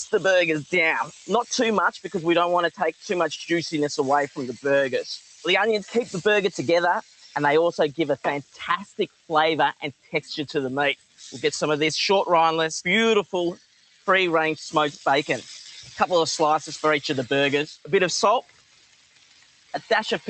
the burgers down. Not too much because we don't want to take too much juiciness away from the burgers. The onions keep the burger together and they also give a fantastic flavour and texture to the meat. We'll get some of this short rindless, beautiful free-range smoked bacon. A couple of slices for each of the burgers. A bit of salt, a dash of